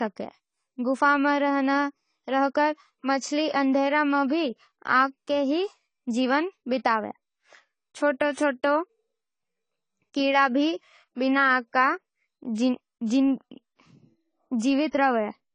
सके। गुफा मं रहनार कई मछलियाँ अंधेरा मं बिना आँख के ही जीवन बितावे। छोटे-छोटे कीड़े भी बिना आँख के जिवित काटे।